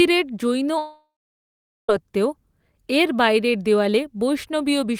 জৈন সত্ত্বেও, এর বাইরের দেয়ালে বৈষ্ণবীয়